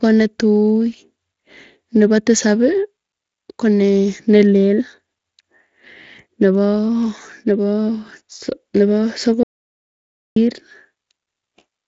ko netui, nepo tisapi, kone nelek. nepoo nepoo sokol